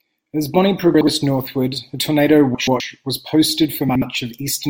As Bonnie progressed northward, a tornado watch was posted for much of eastern